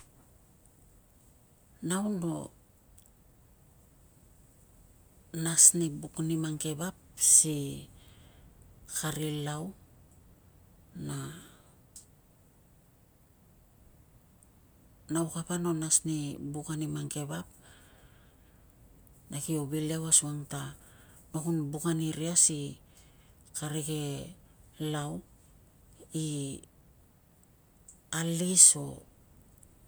Nau no nas ni buk ni mang ke vap si kari lau na, nau kapa no nas ni buk ani mang ke vap na kio vil iau asukang ta no kun buk aniria si kar ke lau i alis, o